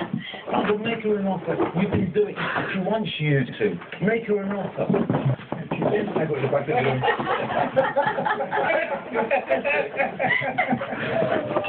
that. I will make her an offer. You can do it. She wants you to. Make her an offer.